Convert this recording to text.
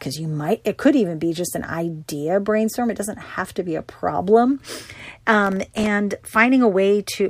cuz you might it could even be just an idea brainstorm it doesn't have to be a problem um, and finding a way to